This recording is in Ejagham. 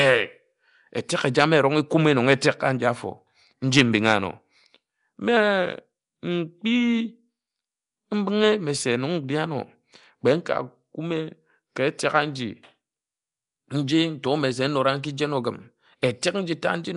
e etek ejame erong ekumi nobe etek ka nji afo nji mbin̄ ano mme nkpi mbinghe mme se nnon nde ano kpe nka kume ka etek anji nji mme se ntoe nki nod ogim etek nji ta nji